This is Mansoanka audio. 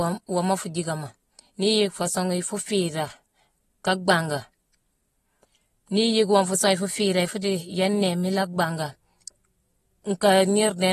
kottu-woom-wooma fuu jiikama. Nii iyick foo song ifuu fiida ka bhanga. Nii iyick wonfu song ifuu fiidé. Ifuu dii yééne né, miine nlaa bhaanga, nka niir dééne